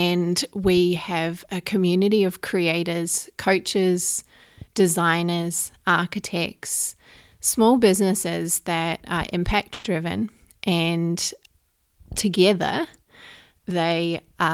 and we have a community of creators, coaches, designers, architects, small businesses that are impact driven, and together they